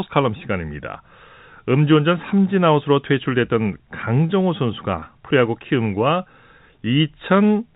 칼럼 시간입니다. 음주운전 3진아웃으로 퇴출됐던 강정호 선수가 프리야구 키움과 2000